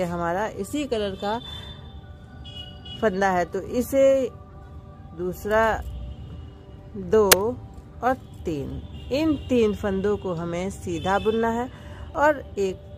हमारा इसी कलर का फंदा है तो इसे दूसरा दो और तीन इन तीन फंदों को हमें सीधा बुनना है और एक